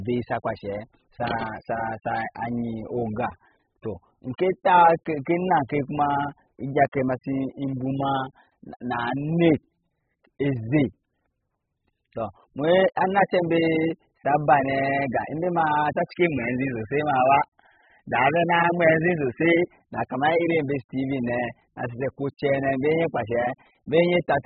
sa kpashɛ sa agyi oga tɔɔ ejkɛ tata kɛ enakɛ kuma egya kɛ masha ebwuma no anɛɛ ezɛ tɔɔ muenyi anacɛbɛ sa ba nɛ embɛ ma sa ciki maɛ anzin sɔsɔɔ ma ba da na vɛi na maiɛ zink sosɔɔ da kama iri bɛ steven nɛ sa sizɛ kɔcɛ nɛ bɛzɛ e kpashɛ bɛenyi